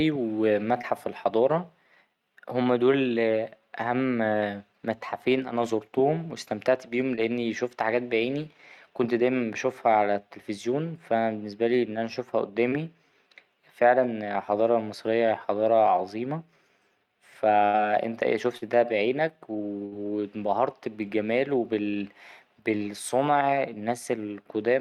ومتحف الحضارة هما دول أهم متحفين أنا زورتهم واستمتعت بيهم لأني شوفت حاجات بعيني كنت دايما بشوفها على التليفزيون فا أنا بالنسبالي إن أنا أشوفها قدامي فعلا الحضارة المصرية هي حضارة عظيمة فا أنت ايه شوفت ده بعينك وإنبهرت بجماله وبال ـ بالصنع الناس القدامى